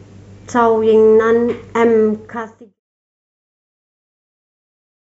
Zhou Ying Nan M Karthigesu and Kit Chan